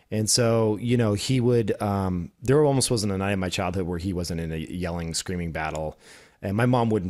And so, you know, he would, um, there almost wasn't a night in my childhood where he wasn't in a yelling, screaming battle. And my mom wouldn't